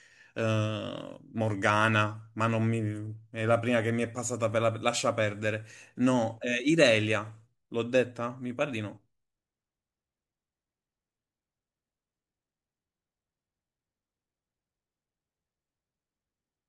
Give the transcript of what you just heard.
eh, Morgana, ma non mi... è la prima che mi è passata per la... Lascia perdere. No, eh, Irelia, l'ho detta? Mi pare di no.